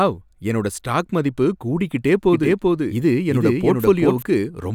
என்னோட ஸ்டாக் மதிப்பு கூடிக்கிட்டே போகுது! இது என்னோட போர்ட்ஃபோலியோக்கு